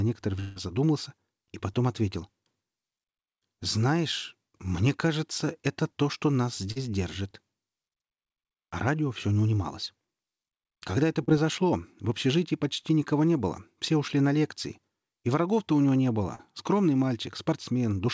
некоторое задумался и потом ответил. «Знаешь, мне кажется, это то, что нас здесь держит». А радио все не унималось. Когда это произошло, в общежитии почти никого не было, все ушли на лекции. И врагов-то у него не было. Скромный мальчик, спортсмен, душа